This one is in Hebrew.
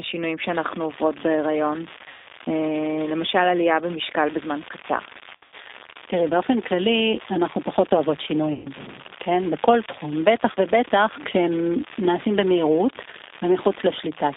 השינויים שאנחנו עוברות בהיריון? אה, למשל עלייה במשקל בזמן קצר. תראי, באופן כללי, אנחנו פחות אוהבות שינויים, כן? בכל תחום, בטח ובטח כשהם נעשים במהירות ומחוץ לשליטה